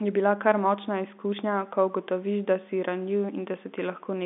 Je bila kar močna izkušnja, ko ugotoviš, da si ranljiv in da se ti lahko